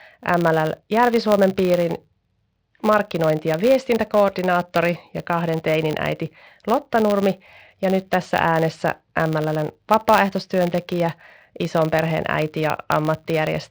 MLL Järvisuomen piirin markkinointi- ja viestintäkoordinaattori ja kahden teinin äiti Lotta Nurmi ja nyt tässä äänessä MLLn vapaaehtoistyöntekijä, ison perheen äiti ja ammattijärjestäjä